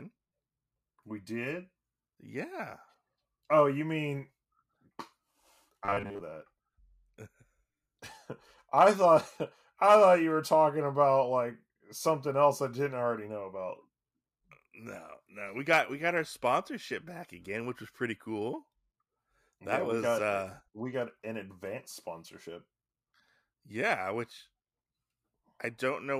We did? Yeah. Oh, you mean I knew that. I thought I thought you were talking about like something else I didn't already know about. No, no. We got we got our sponsorship back again, which was pretty cool. That yeah, was we got, uh we got an advanced sponsorship. Yeah, which I don't know